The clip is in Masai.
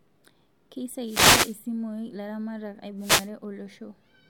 Keisaidia isimui ilaramatak aibungare olosho